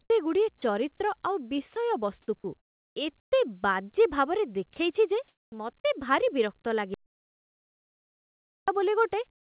କେତେଗୁଡ଼ିଏ ଚରିତ୍ର ଆଉ ବିଷୟବସ୍ତୁକୁ ଏତେ ବାଜେ ଭାବରେ ଦେଖେଇଛି ଯେ, ମତେ ଭାରି ବିରକ୍ତ ଲାଗିଲା ବୋଲି ଗୋଟେ